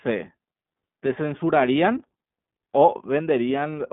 sé, te censurarían o venderían, o